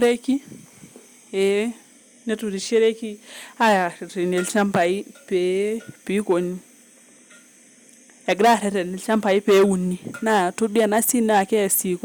eeeh neturishoreki aareren ilchambai pee eikoni egirai areren ilchambai peuni todua ena siai naa keesi eton